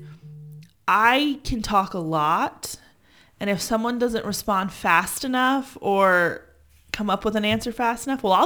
I can talk a lot, and if someone doesn't respond fast enough or come up with an answer fast enough, well, I'll